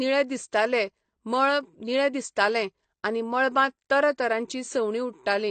निळे दिसताले, मळबनिळें दिसतालें आनी मळबांत तरा तरांचीं सवणीं उडटालीं.